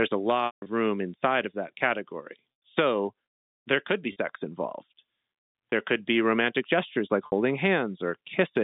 there's a lot of room inside of that category. So there could be sex involved. There could be romantic gestures like holding hands or kissing.